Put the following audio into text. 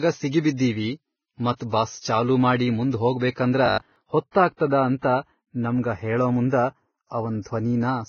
ಸಿಗಿಬಿದ್ದೀವಿ ಮತ್ ಬಸ್ ಚಾಲೂ ಮಾಡಿ ಮುಂದ್ ಹೋಗಬೇಕಂದ್ರ ಹೊತ್ತಾಗ್ತದ ಅಂತ ನಮ್ಗ ಹೇಳಮುಂದ ಅವನ್ ಧ್ವನಿನಾ